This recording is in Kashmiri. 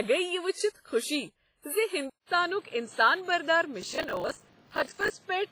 گٔیۍ یہ ؤچھتھ خوشی ز ہنٛدستانک انسان بردار مشن اوس ہدفس پیٹھ